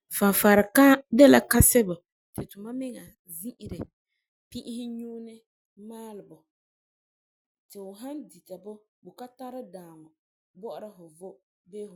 Farefari kaam de la kasɛbo ti tuma miŋa zi'irɛ pi'isɛ nyuuni maalɛ bo ti fu san dita bɔ bo ma tari daaŋɔ bɔ'ɔra fu vom bee hu